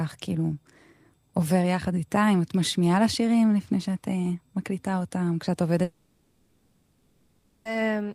כאילו עובר יחד איתה? אם את משמיעה לה שירים לפני שאת uh, מקליטה אותם, כשאת עובדת uh,